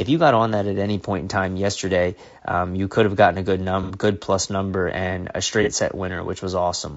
if you got on that at any point in time yesterday, um, you could have gotten a good num good plus number and a straight set winner, which was awesome.